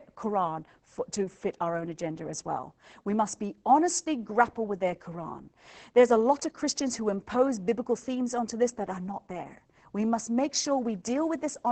Quran for, to fit our own agenda as well. We must be honestly grapple with their Quran. There's a lot of Christians who impose biblical themes onto this that are not there. We must make sure we deal with this